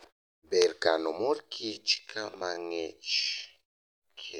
Ber kano mor kich kama ng'ich